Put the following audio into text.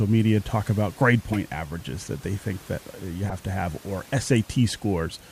media talk about grade point averages that they think that uh, you have to have, or SAT scores